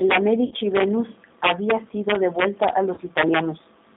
la "Medici Venus" había sido devuelta a los italianos.